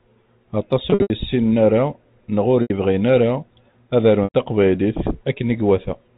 Aṭas ur yessinen ara neɣ ur yebɣin ara ad arun taqbaylit akken i iwata